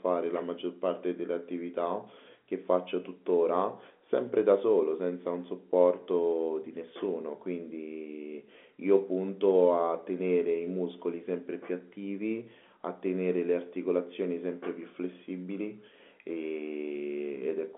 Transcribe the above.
fare la maggior parte delle attività che faccio tuttora, sempre da solo, senza un supporto di nessuno. Quindi io punto a tenere i muscoli sempre più attivi, a tenere le articolazioni sempre più flessibili e- ed è